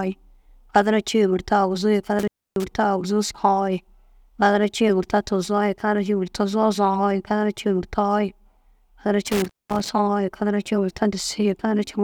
ye murta aguzu kadara murta aguzu ye saã foo kadara cûu ye murta tuzoo ye kadara cûu ye murta tuzoo ye saã foo kadara cûu murta foo ye kadara cûu saã foo kadara cûu ye murta dissi ye kadara cûu ye